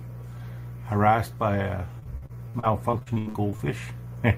harassed by a malfunctioning goldfish.